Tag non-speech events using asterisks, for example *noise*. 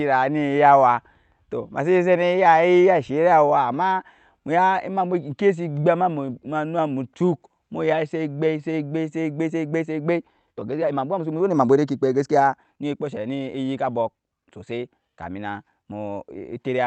shira ni eya awa tɔ ema si nyi se kɔ *hesitation* e ya nsha iri awaa amma ya emambwo eŋkesi gbep eme mu ojuk mu ga e set gbei se gbei se gbei se gbei se gbei se gbei se gbei tɔ *unintelligible* gaskiya emambwo ma seke gema nu emambwo ŋke egbei de gaskiya ne ekpaa enshe ne eyike abɔɔk sosai kamin na nu *hesitation* tare ana